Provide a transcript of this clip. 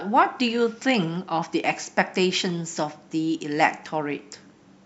what do you think of the expectations of the electorate